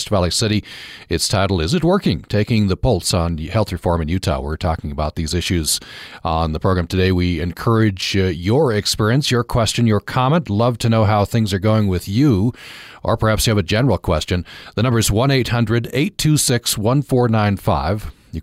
Valley City. Its title is It Working? Taking the Pulse on Health Reform in Utah. We're talking about these issues on the program today. We encourage uh, your experience, your questions in your comment. Love to know how things are going with you, or perhaps you have a general question. The number is 1 800 826 1495. You